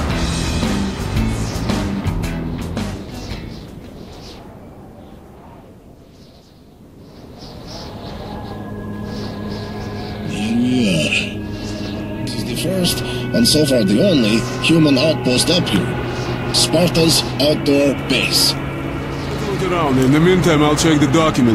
first, and so far the only, human outpost up here. Sparta's outdoor base. Look around. In the meantime, I'll check the documents